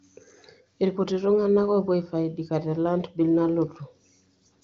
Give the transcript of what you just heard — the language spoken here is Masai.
Ilkutik tung'anak oopuo aifaidika te land bill nalotu.